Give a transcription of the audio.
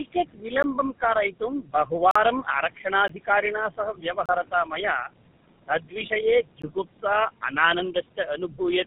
Ticket विलम्बं कारयितुं बहुवारं आरक्षणाधिकारिणा सह व्यवहरता मया तद्विषये जुगुप्सा अनानन्दश्च अनुभूयते।